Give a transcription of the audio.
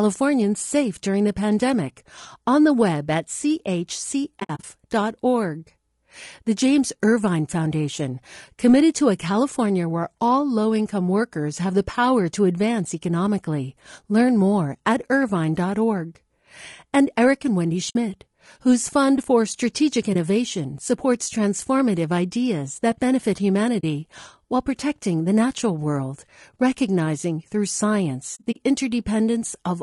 Californians safe during the pandemic, on the web at chcf.org. The James Irvine Foundation, committed to a California where all low income workers have the power to advance economically. Learn more at irvine.org. And Eric and Wendy Schmidt whose Fund for Strategic Innovation supports transformative ideas that benefit humanity while protecting the natural world, recognizing through science the interdependence of